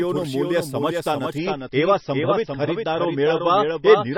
ખુરશીઓનું મૂલ્ય સમજતા નથી એવા સંભવિત ખરીદદારો મેળવવા એ